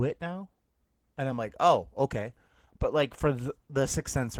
it now, and I'm like, oh, okay. But like for the, the Sixth Sense,